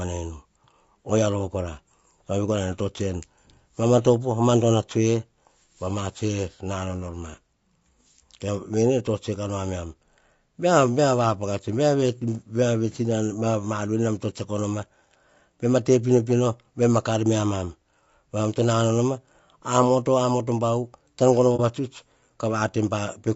inu. Oiya rova kora nan tso tsue nu, mama to po, mandono tsue a ma tsue to na nau nor ma. Veni ene tso tsue ka na miam, baim ma va paka tsue baim na va vets pa mar ne mam tse tsiako noma baim ma te pino pino baim ma kar me ma miam, mam to na nau noma amoto, amoto bau tsan gono va vatsuts, ka vate em po